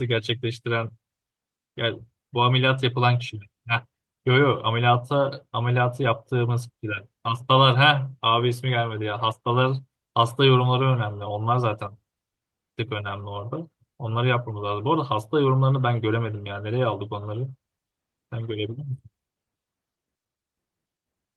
gerçekleştiren Yani bu ameliyat yapılan kişiler. Heh. Yo yo ameliyata, ameliyatı yaptığımız kişiler. Hastalar ha abi ismi gelmedi ya. Hastalar hasta yorumları önemli. Onlar zaten tek önemli orada. Onları yapmamız lazım. Bu arada hasta yorumlarını ben göremedim ya. Nereye aldık onları? Sen görebilir misin?